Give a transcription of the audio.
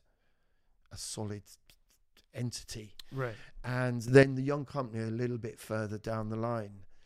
a solid entity. Right. And then the young company a little bit further down the line.